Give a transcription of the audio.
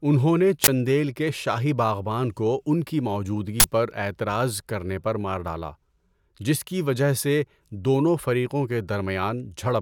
انہوں نے چندیل کے شاہی باغبان کو ان کی موجودگی پر اعتراض کرنے پر مار ڈالا، جس کی وجہ سے دونوں فریقوں کے درمیان جھڑپ